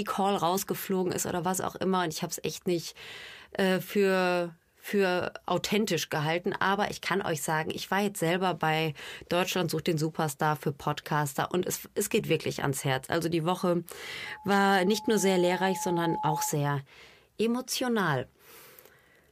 Recall rausgeflogen ist oder was auch immer. Und ich habe es echt nicht äh, für für authentisch gehalten, aber ich kann euch sagen, ich war jetzt selber bei Deutschland sucht den Superstar für Podcaster und es, es geht wirklich ans Herz. Also die Woche war nicht nur sehr lehrreich, sondern auch sehr emotional.